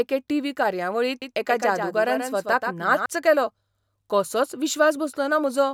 एके T. V. कार्यावळींत एका जादूगारान स्वताक नाच्च केलो, कसोच विश्वास बसलोना म्हजो.